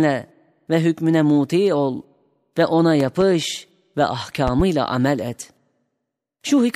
dinle ve hükmüne muti ol ve ona yapış ve ahkamıyla amel et. Şu